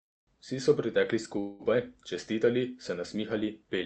Vsi so pritekli skupaj, čestitali, se nasmihali, peli.